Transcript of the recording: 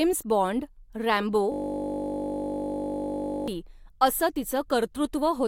James Bond, Rambo असं तिच कर्तृत्व